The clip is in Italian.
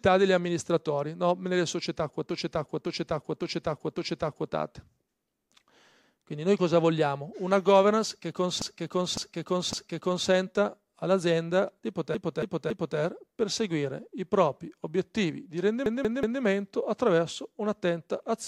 degli amministratori no? nelle società quotate. Quindi noi cosa vogliamo? Una governance che consenta all'azienda di poter perseguire i propri obiettivi di rendimento attraverso un'attenta